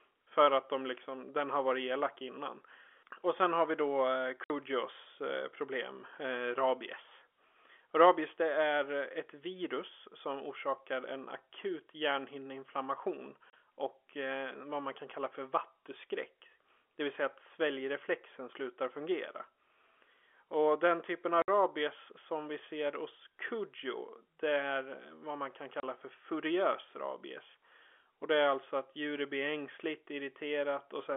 För att de liksom, den har varit elak innan. Och sen har vi då Kujos problem, rabies. Rabies det är ett virus som orsakar en akut hjärnhinneinflammation och eh, vad man kan kalla för vattuskräck. Det vill säga att sväljreflexen slutar fungera. Och den typen av rabies som vi ser hos Kujo det är vad man kan kalla för furiös rabies. Och det är alltså att djuret blir ängsligt, irriterat och